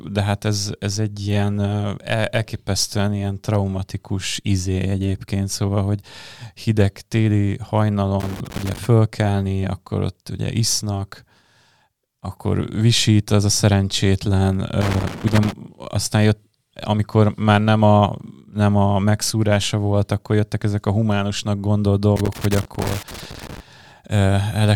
de hát ez, ez egy ilyen e, elképesztően ilyen traumatikus izé egyébként, szóval, hogy hideg téli hajnalon ugye fölkelni, akkor ott ugye isznak, akkor visít az a szerencsétlen, ugye aztán jött, amikor már nem a, nem a megszúrása volt, akkor jöttek ezek a humánusnak gondolt dolgok, hogy akkor